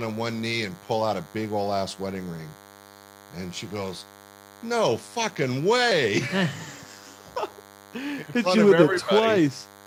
on one knee and pull out a big old ass wedding ring. And she goes, No fucking way. Hit you with it twice